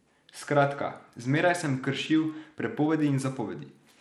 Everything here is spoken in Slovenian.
Skratka, zmeraj sem kršil prepovedi in zapovedi.